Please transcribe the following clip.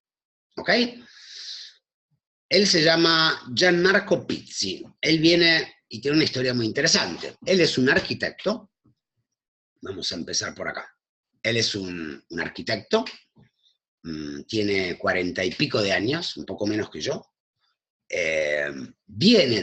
¿Ok? Él se llama Gianmarco Pizzi. Él viene y tiene una historia muy interesante. Él es un arquitecto, vamos a empezar por acá. Él es un, arquitecto, mm, tiene cuarenta y pico de años, un poco menos que yo, eh, viene